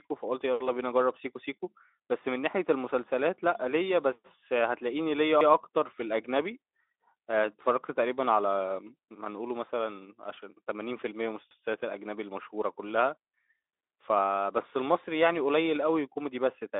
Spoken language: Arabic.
فقلت يلا بينا نجرب سيكو سيكو بس من ناحيه المسلسلات لا ليا بس آه، هتلاقيني ليا اكتر في الاجنبي آه، اتفرجت تقريبا على ما نقوله مثلا عشان 80% من المسلسلات الاجنبي المشهوره كلها فبس المصري يعني قليل قوي كوميدي بس